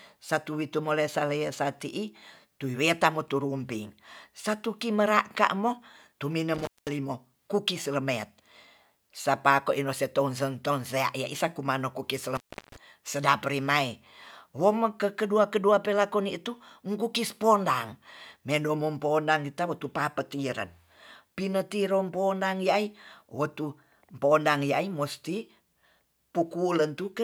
satu witu mo lesa-lesa ti'i tuweta moto rumping satuki meraka mo tuminem moalimo kukis lemet sapako inose tonsen tonsea iya isak kumano kukis sedap rimae wome kekedua-kedua pelakoni itu kukis pondang mendo mo pondang ita motu papa tiren pine tiro podang ya'i wotu pondang ya'i mosti pikulentu